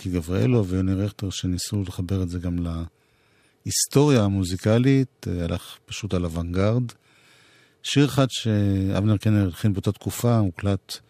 גבריאלו ויוני רכטר, שניסו לחבר את זה גם להיסטוריה המוזיקלית, אה, הלך פשוט על אוונגרד. שיר אחד שאבנר קנר הלחין באותה תקופה, הוקלט